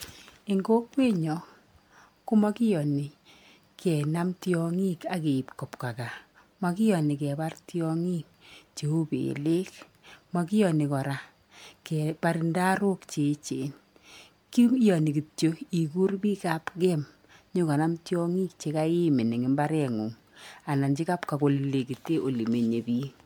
Eng kokwenyo komo kiyoni kenam tiongik ak keib kopka gaa, mokiyoni kebar tiongik cheu belek, makiyoni kora kebar ndarok che echen. Kiyoni kityo ikuur biik ab game nyokonam tiongik che kaimin ing imbarengung anan olelekite olemenye piik.